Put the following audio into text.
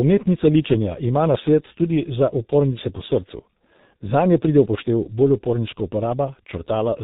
Umetnica ličenja ima nasvet tudi za upornice po srcu: 'Zanje pride v poštev bolj uporniška uporaba črtala